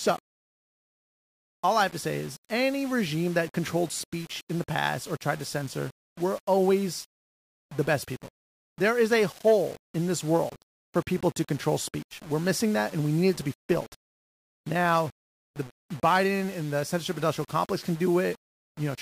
So, all I have to say is any regime that controlled speech in the past or tried to censor we're always the best people. There is a hole in this world for people to control speech. We're missing that and we need it to be filled. Now, the Biden and the censorship industrial complex can do it. You know,